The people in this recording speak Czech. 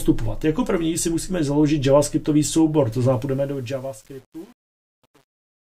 postupovat? Jako první si musíme založit javascriptový soubor, to znamená půjdeme do javascriptu, Víte, že už tady